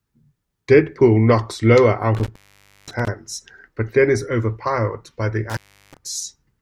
Deadpool knocks Loa out hands, but then is overpowered by the Acolytes.